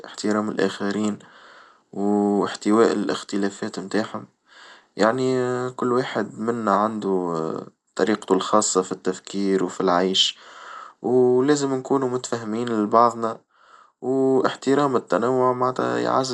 احترام الآخرين واحتواء الخلافات متاعهم يعني كل واحد منا عنده طريقته الخاصة في التفكير وفي العيش، ولازم نكون متفاهمين لبعظنا واحترام التنوع معناتها يعزز